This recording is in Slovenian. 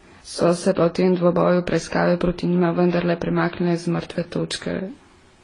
So se pa v tem obdobju preiskave proti njima vendarle premaknile z mrtve točke.